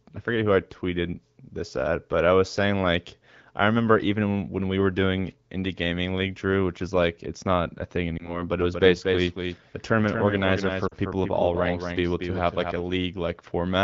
I forget who I tweeted this at, but I was saying like I remember even when we were doing indie gaming league, Drew, which is like it's not a thing anymore, but it was basically a tournament organizer for people of all ranks to be able to have like a league like format